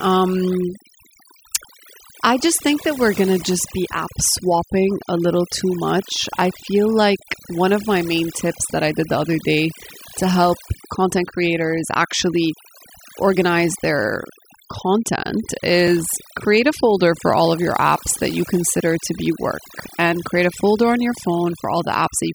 Um, I just think that we're going to just be app swapping a little too much. I feel like one of my main tips that I did the other day to help content creators actually organize their content is create a folder for all of your apps that you consider to be work and create a folder on your phone for all the apps that you